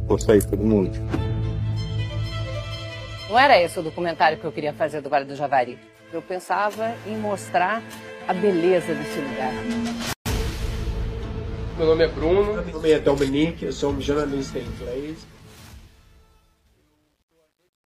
Vou sair todo mundo. Não era esse o documentário que eu queria fazer do Vale do Javari. Eu pensava em mostrar a beleza desse lugar. Meu nome é Bruno. Meu nome é Dominique, eu sou um jornalista inglês. Eu sou agente